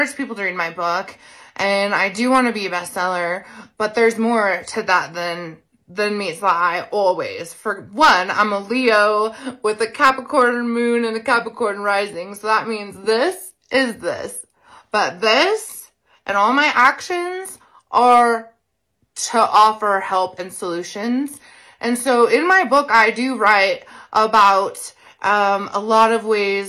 people to read my book and I do want to be a bestseller, but there's more to that than than meets the eye always. For one, I'm a Leo with a Capricorn moon and a Capricorn rising. So that means this is this. But this and all my actions are to offer help and solutions. And so in my book, I do write about um, a lot of ways